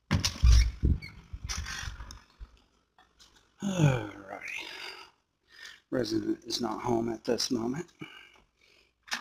Alrighty. Resident is not home at this moment.